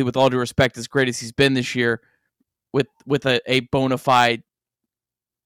with all due respect, as great as he's been this year, with with a, a bona fide